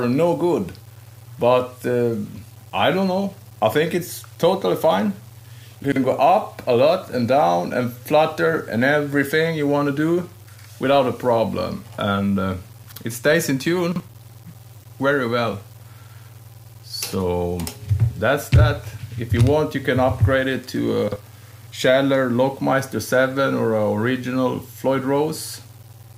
no good. But uh, I don't know. I think it's totally fine. You can go up a lot and down and flutter and everything you want to do without a problem. And uh, it stays in tune very well. So that's that. If you want, you can upgrade it to a Schaller Lockmeister 7 or a original Floyd Rose.